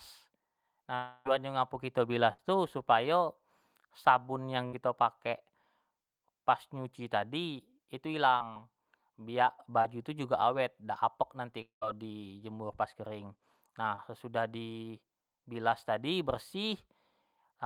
nah tujuan nyo ngapo kito bilas tu supayo sabun yang kito pakek pas nyuci tadi itu ilang, biak baju tu jugo awet, dak apek nanti kalo di jemur pas kering, nah, sesudah di bilas tadi, bersih